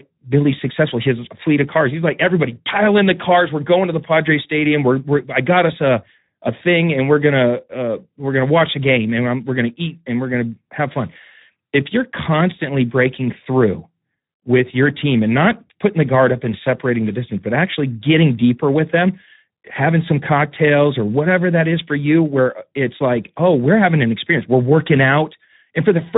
Billy's successful. He has a fleet of cars. He's like, everybody, pile in the cars. We're going to the Padre Stadium. We're, we're I got us a a thing, and we're gonna uh, we're gonna watch a game, and we're gonna eat, and we're gonna have fun. If you're constantly breaking through with your team and not putting the guard up and separating the distance, but actually getting deeper with them, having some cocktails or whatever that is for you, where it's like, oh, we're having an experience. We're working out, and for the